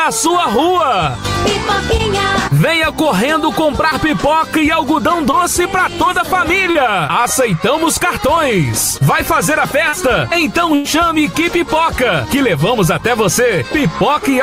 na sua rua. Venha correndo comprar pipoca e algodão doce para toda a família. Aceitamos cartões. Vai fazer a festa? Então chame que pipoca, que levamos até você pipoca e